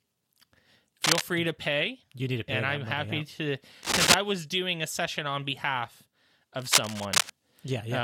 feel free to pay. You need to pay, and I'm happy to because I was doing a session on behalf of someone. Yeah,